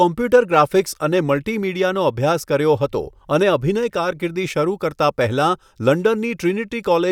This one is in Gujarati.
કોમ્પ્યુટર ગ્રાફિક્સ અને મલ્ટિમીડિયાનો અભ્યાસ કર્યો હતો અને અભિનય કારકિર્દી શરૂ કરતા પહેલા લંડનની ટ્રિનિટી કોલેજ